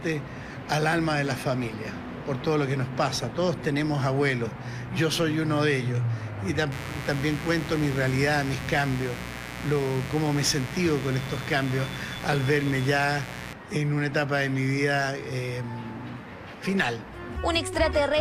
al alma de la familia por todo lo que nos pasa. Todos tenemos abuelos, yo soy uno de ellos. Y también cuento mi realidad, mis cambios, lo, cómo me he sentido con estos cambios al verme ya en una etapa de mi vida em, final. Un extraterrestre